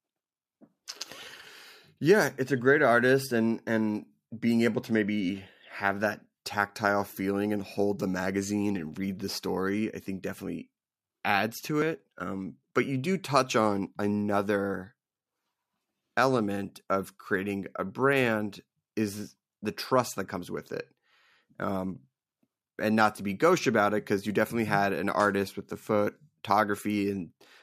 Yeah, it's a great artist, and and being able to maybe have that tactile feeling and hold the magazine and read the story, I think definitely adds to it. Um, but you do touch on another element of creating a brand is the trust that comes with it um, and not to be gauche about it because you definitely mm-hmm. had an artist with the photography and